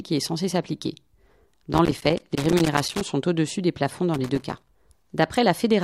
qui est censée s'appliquer. Dans les faits, les rémunérations sont au-dessus des plafonds dans les deux cas. D'après la